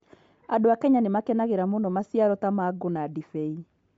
Andũ a Kenya nĩ makenagĩra mũno maciaro ta mango na ndibei.